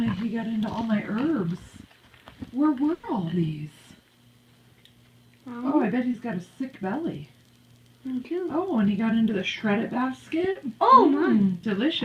he got into all my herbs. Oh, I bet he's got a sick belly. Oh, and he got into the shredded basket. Oh, mm, my. Delicious.